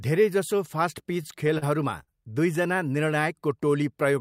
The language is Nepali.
धेरैजसो फास्टपिच खेलहरूमा दुईजना निर्णायकको टोली प्रयोग